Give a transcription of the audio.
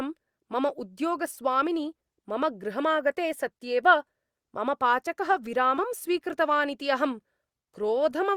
मम उद्योगस्वामिनि मम गृहमागते सत्येव मम पाचकः विरामं स्वीकृतवानिति अहं क्रोधमावप्नुवम्।